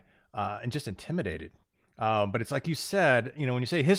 uh, and just intimidated. Um, but it's like you said, you know, when you say